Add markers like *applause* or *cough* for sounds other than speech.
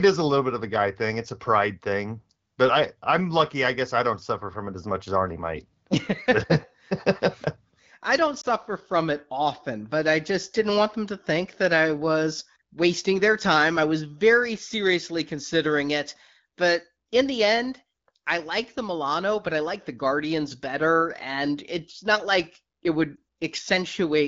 it is a little bit of a guy thing. It's a pride thing. But I, I'm lucky, I guess I don't suffer from it as much as Arnie might. *laughs* *laughs* I don't suffer from it often, but I just didn't want them to think that I was wasting their time. I was very seriously considering it, but in the end, I like the Milano, but I like the Guardians better, and it's not like it would accentuate